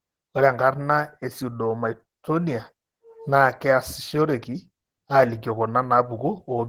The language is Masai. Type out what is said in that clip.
ore enkarna epseudomyotonia naa keasisoreki aalikioo kuna naapuku